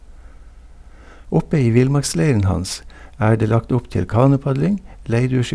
Oppe i villmarksleiren hans er det lagt opp til kanopadling, leirdueskyting,